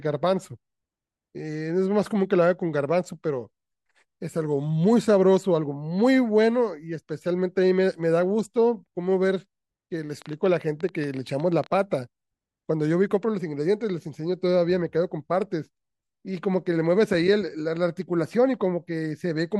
garbanzo. Eh, es más común que lo haga con garbanzo, pero es algo muy sabroso, algo muy bueno y especialmente a mí me, me da gusto cómo ver que le explico a la gente que le echamos la pata. Cuando yo voy y compro los ingredientes, les enseño todavía, me quedo con partes. Y como que le mueves ahí el- la, la articulación y como que se ve